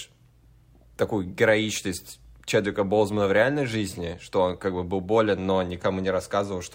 такую героичность Чедвика Болзмана в реальной жизни, что он как бы был болен, но никому не рассказывал,